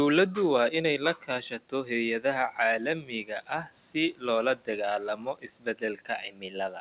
Dawladdu waa in ay la kaashato hay�adaha caalamiga ah si loola dagaalamo isbeddelka cimilada.